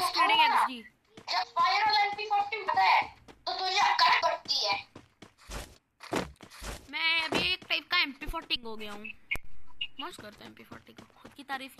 kidding king हो गया हूँ मस्त करता को खुद की तारीफ